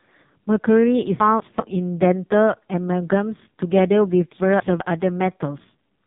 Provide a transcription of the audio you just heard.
mercury is found in dental amalgams together with several other metals